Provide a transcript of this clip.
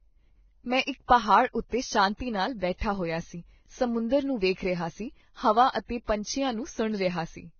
ਮੈਂ ਇੱਕ ਪਹਾੜ ਉੱਤੇ ਸ਼ਾਂਤੀ ਨਾਲ ਬੈਠਾ ਹੋਇਆ ਸੀ, ਸਮੁੰਦਰ ਨੂੰ ਵੇਖ ਰਿਹਾ ਸੀ ਹਵਾ ਅਤੇ ਪੰਛੀਆਂ ਨੂੰ ਸੁਣ ਰਿਹਾ ਸੀ।